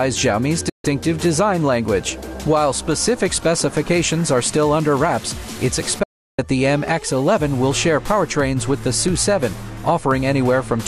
Xiaomi's distinctive design language. While specific specifications are still under wraps, it's expected that the MX-11 will share powertrains with the Su-7, offering anywhere from